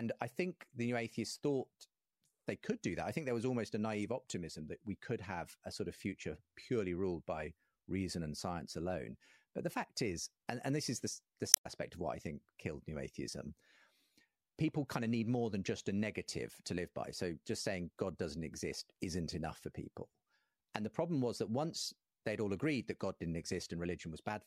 and I think the new atheists thought they could do that. I think there was almost a naive optimism that we could have a sort of future purely ruled by reason and science alone. But the fact is, and, and this is the, the aspect of what I think killed New Atheism, people kind of need more than just a negative to live by. So just saying God doesn't exist isn't enough for people. And the problem was that once they'd all agreed that God didn't exist and religion was bad